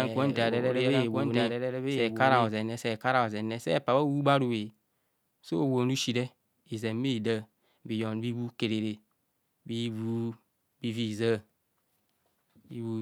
rehara nka ntarere bhe he woone sekara bha uhoobhoe aru so woone usire izen bhida bhigon bhiwoo kerep bhiwoo bhiviza bhicooop